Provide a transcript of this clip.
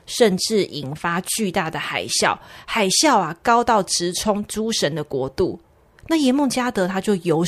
甚至引发巨大的海啸。海啸啊，高到直冲诸神的国度。那耶梦加德他就游